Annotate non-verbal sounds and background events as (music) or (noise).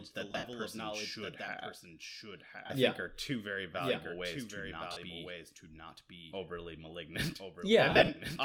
the level of knowledge that that person should have i yeah. think are two very valuable ways to not be overly malignant (laughs) yeah and then